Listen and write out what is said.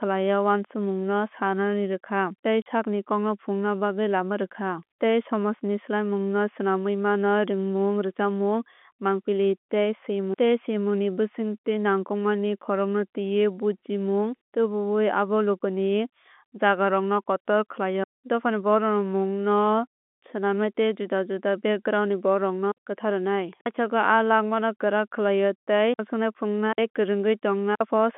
khlaio uansukmungno swngwi rwkha tei sakni kokno phunukna bagwi lama rwkha. Tei somajni swlaimung no swnamwi mano rigmung rwchapmung mangpili tei swimung ni bisingtwi nangkukmani kokrokno twiwi bujthummung tubuwi abo lukuni jagarokno kotor khlaio. Dophani borokrokni mungno swnamnai tei juda juda backgroundni borokrokno kwtha rwnai. Paithago art langmano kwrak khlaio tei uansuknai phunuknai tei kwrwngwi tongnai dophano